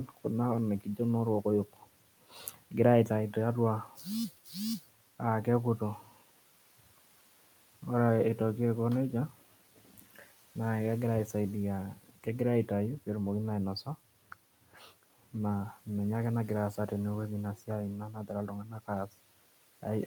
kuna nekijo Inoolkokoyo. Egirai aitayu tiatua keguto, ore aitoki aiko neija naa kegira aisaidia egira aitayu pee etumoki naa ainosa, naa ninye naa Ina nagira aasa tenewueji naa ninye inakata nagira aas